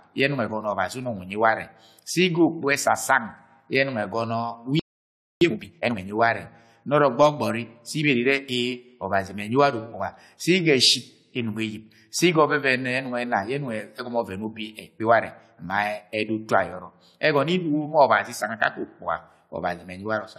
uẹ ẹnong ẹgọnọ Ọbazi unyi ware. Si igbai ukpuga yẹ ẹnọng ẹgọnọ uyeng ubi ẹnong enyi ware. Nọrọ gbọgbọri se ibare ire e e Ọbazi mu unyi warẹ ukpuga sẹ iga shɨp ẹnọng eyip sẹ ga ọvẹvẹn ẹnọng ena ye enong ẹgomọ ọvẹn ubi ẹkpi warẹ ma ẹda utu ayọrọ. Egọnọ yẹ inugo ma Ọbazi isana akake ukpuga, Ọbazi mu unyi ware usara